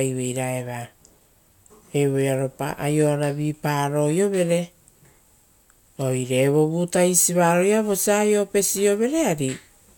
vokapaiveira eva. Evoearopa aioaravi paro io vere oire evo vuta isivaroia vosia aio opesiovere ari,